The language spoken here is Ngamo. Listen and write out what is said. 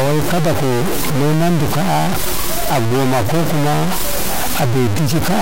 woi kada ko moi mondu ka. a a goma ko kuma a bei biki ka.